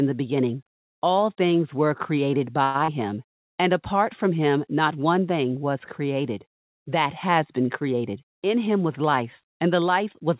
in the beginning. All things were created by Him, and apart from Him, not one thing was created. That has been created. In Him was life, and the life was